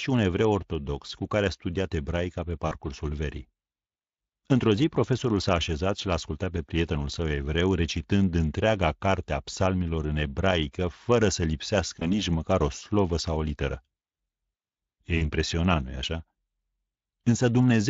și un evreu ortodox cu care a studiat ebraica pe parcursul verii. Într-o zi, profesorul s-a așezat și l-a ascultat pe prietenul său evreu recitând întreaga carte a psalmilor în ebraică, fără să lipsească nici măcar o slovă sau o literă. E impresionant, nu-i așa? Însă Dumnezeu